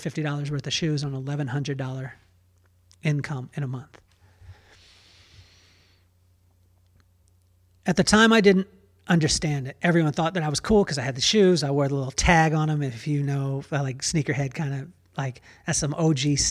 $250 worth of shoes on $1100 income in a month at the time i didn't understand it. Everyone thought that I was cool because I had the shoes. I wore the little tag on them. If you know, uh, like sneakerhead kind of like that's some OG